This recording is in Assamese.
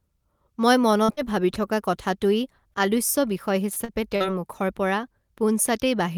মই মনতে ভাবি থকা কথাটোই আলোচ্য বিষয় হিচাপে তেওঁৰ মুখৰ পৰা পোনছাটেই বাহিৰ